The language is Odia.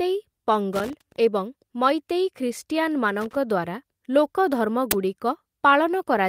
ପଙ୍ଗଲ୍‌ ଏବଂ ମୈତୈ ଖ୍ରୀଷ୍ଟିୟାନ୍‌ମାନଙ୍କ ଦ୍ୱାରା ଲୋକଧର୍ମଗୁଡ଼ିକ ପାଳନ